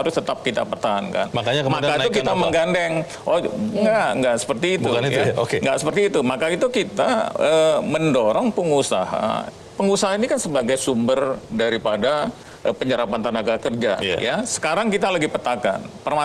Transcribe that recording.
harus tetap kita pertahankan. Makanya Maka itu kita apa? menggandeng. Oh, enggak, enggak seperti itu. Bukan itu ya. ya? Okay. Enggak seperti itu. Maka itu kita eh, mendorong pengusaha. Pengusaha ini kan sebagai sumber daripada Eh, penyerapan tenaga kerja. Yeah. Ya, sekarang kita lagi petakan